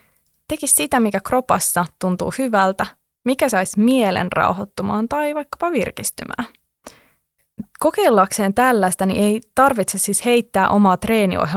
Tekisi sitä, mikä kropassa tuntuu hyvältä mikä saisi mielen rauhoittumaan tai vaikkapa virkistymään. Kokeillakseen tällaista niin ei tarvitse siis heittää omaa treeniohjelmaa